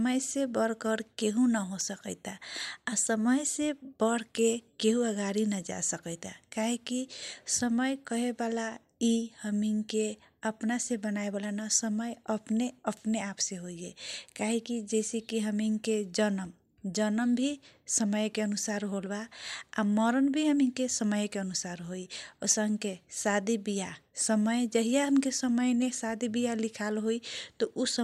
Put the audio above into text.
बरका केहुन हो सकैता समय से बर्के अगाडि नजा सकैता काहे कि समय कहेवाला यी हामी के आपना से बनाएवाला ना समय अपने आपसे होइए काहेकी जैसे कि जनम भि समय के अनुसार होएल बा मरण भी समय के अनुसार होइ औसन के सादी बिया जहिया समय लिखाल होइ